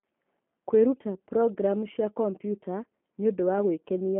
Kwĩruta programu cia kompiuta nĩ ũndũ wa gwĩkenia